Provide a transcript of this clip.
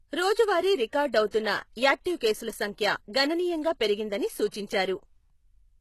రోజు వారీ రికార్డ్ అవుతున్న యాక్టీవ్ కేసుల సంఖ్య గణనీయంగా పెరిగిందని సూచించారు.